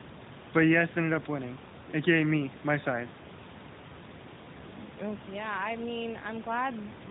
but yes ended up winning. AKA me, my side. Yeah, I mean, I'm glad